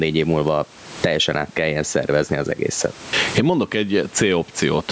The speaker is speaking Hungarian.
év múlva teljesen át kelljen szervezni az egészet. Én mondok egy C opciót.